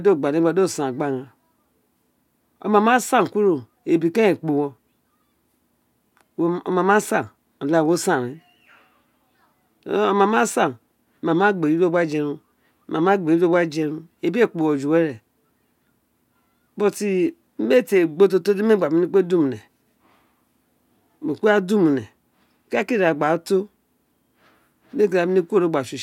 we do aba nii gor infchean to sen gist then oma ma san ku gother eba keren kuro ma san wo san reen oma ma saem ma gbaara mangbreyi do to wa jeurun ebs de mama eyi u wéré mi a te ee gbo tó tó tí mí ee da ne mí du muné mo kpe wa dumune keke ira ma to tí mr a gba nemi kuworo gba nemi tsí